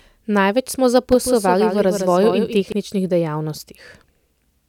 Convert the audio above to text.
Največ smo zaposlovali v razvoju in tehničnih dejavnostih.